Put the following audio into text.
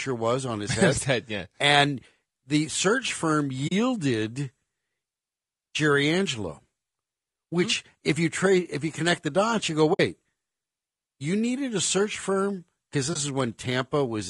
was on his head. his head yeah. And the search firm yielded Jerry Angelo, which mm-hmm. if you trade, if you connect the dots, you go, wait, you needed a search firm because this is when Tampa was